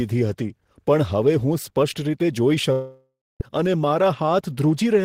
લીધી હતી, પણ હવે હું સ્પષ્ટ રીતે જોઈ શકતો અને મારા હાથ ધ્રુજી